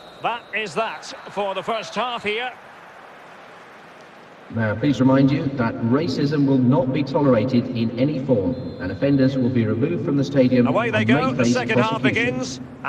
That is that for the first half here. Now, please remind you that racism will not be tolerated in any form, and offenders will be removed from the stadium. Away they go, the second half begins,